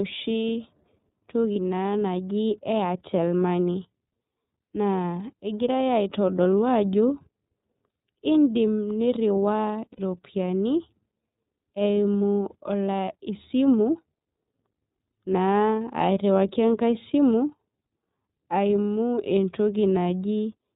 enoshi toki naji airtel egirai aitodolu ajo indim niriwaa ropiyani eimu esimuairiwaki enkae simu eimu entoki naji